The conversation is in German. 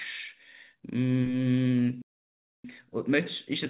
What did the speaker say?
mh, und möchtest, ich, muss es